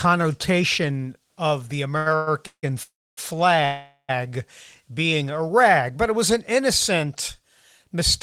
connotation of the American flag being a rag. But it was an innocent